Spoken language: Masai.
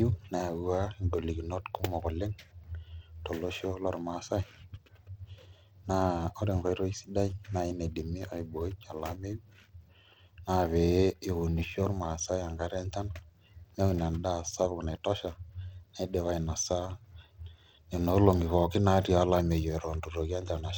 neyaua ingolikinot kumok oleng' tolosho lormaasai naa ore enkoitoi sidai naai naidimi aibooi ele ameyu naa pee eunisho irmaasai enkata enchan neun endaa sapuk naitosha naidim ainosa nena olong'i pookin naatii olameyu eton itu itoki enchan